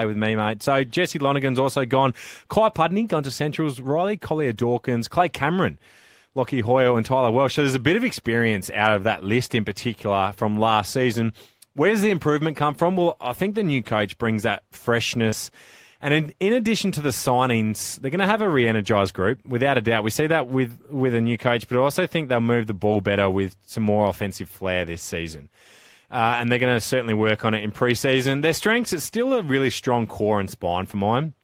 with me, mate. So Jesse Lonergan's also gone. Kai Pudney gone to Centrals. Riley Collier Dawkins, Clay Cameron. Lockie Hoyle and Tyler Welsh. So there's a bit of experience out of that list in particular from last season. Where does the improvement come from? Well, I think the new coach brings that freshness and in, in addition to the signings, they're going to have a re-energized group without a doubt. We see that with with a new coach, but I also think they'll move the ball better with some more offensive flair this season. Uh, and they're going to certainly work on it in preseason. Their strengths is still a really strong core and spine for mine.